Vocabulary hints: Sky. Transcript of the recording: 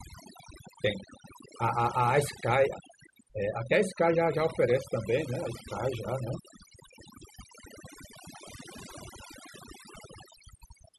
Tem. A, a, a Sky, é, até a Sky já, já oferece também, né? A Sky já, né?